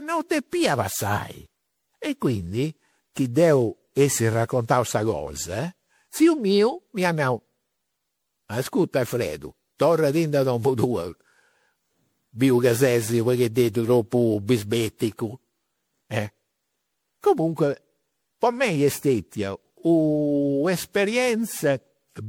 non depia passai, e quindi chi deu essi raccontau sa cosa, tziu miu m'ia nau, ascurta Alfredo torradindi a domu tua, biu ca ses u' paghededdu tropu bisbeticu. Comunque po mei est stetia u' esperienzia